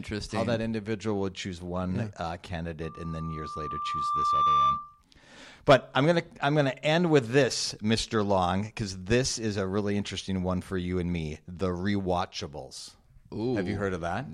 interesting. How that that individual would choose one yeah. uh, candidate and then years later choose this other one. But I'm gonna I'm gonna end with this, Mr. Long, because this is a really interesting one for you and me. The rewatchables. Ooh, Have you heard of that?